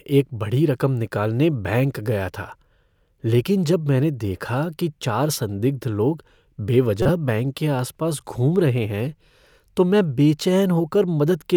एक बड़ी रकम निकालने बैंक गया था, लेकिन जब मैंने देखा कि चार संदिग्ध लोग बेवजह बैंक के आस पास घूम रहे हैं, तो मैं बेचैन होकर मदद के